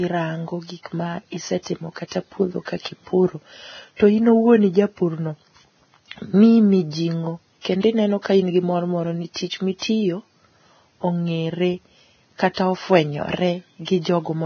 girango gik ma isetimo, kata puodho kaka ipuro, to in owuon ijapur no, miyi mijing'o. Kendo ineno ka in gi mor moro ni tich mitiyo ong'ere, kata ofwenyore gi jogo